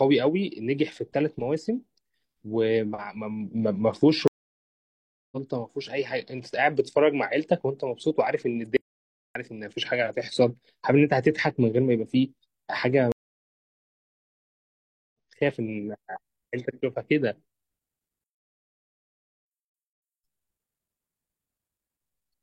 قوي قوي نجح في الثلاث مواسم وما ما ما- ما فيهوش غلطه ما فيهوش اي حاجه انت قاعد بتتفرج مع عيلتك وانت مبسوط وعارف ان الدنيا عارف ان مفيش حاجه هتحصل حابب ان انت هتضحك من غير ما يبقى فيه حاجه تخاف ان عيلتك تشوفها كده